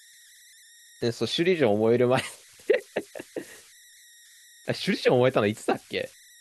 え、そう、首里城を燃える前 あ、首里城を燃えたのいつだっけ